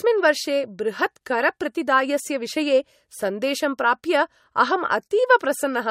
अस्मिन् वर्षे बृहत् करप्रतिदायस्य विषये सन्देशं प्राप्य अहम् अतीव प्रसन्नः